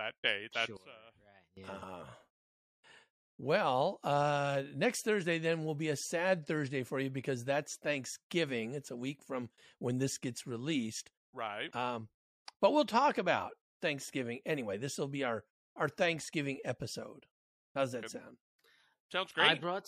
that day. That's sure. uh, right. Yeah. Uh, well, uh, next Thursday then will be a sad Thursday for you because that's Thanksgiving. It's a week from when this gets released. Right. Um, but we'll talk about Thanksgiving anyway. This will be our our Thanksgiving episode. How's that Good. sound? Sounds great. I brought